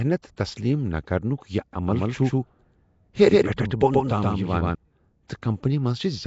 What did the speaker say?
محنت تسلیم نہ کرنک یہ عمل چھ ہیرٕ پیٹھ بون تام یوان تہٕ کمپنی منٛز چھ